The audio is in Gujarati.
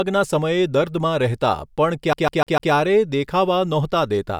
સમયે દર્દમાં રહેતા પણ ક્યારેય દેખાવા નહોતા દેતા.